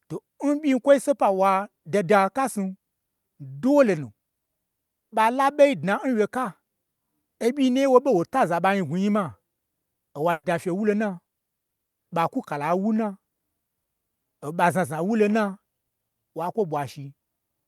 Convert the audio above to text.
Ton ɓyin kwoi sopa, owada kasnu dolenu, ɓala ɓei dna n wye ka, oɓbi onu ye n woɓe wo taza n ɓa nyi gnwu yii ma, owa dida fye wo lona, ɓa kwu kala nwuna oɓa znazna wulona, wa kwo ɓwa shi,